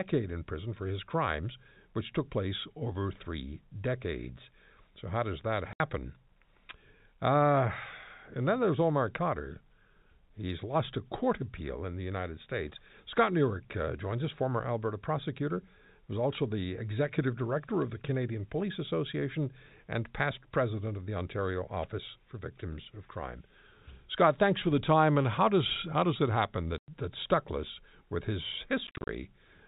decade in prison for his crimes, which took place over three decades. So, how does that happen? Uh, and then there's Omar Khadr. He's lost a court appeal in the United States. Scott Newark uh, joins us, former Alberta prosecutor, was also the executive director of the Canadian Police Association and past president of the Ontario Office for Victims of Crime. Scott, thanks for the time. And how does how does it happen that that Stuckless, with his history,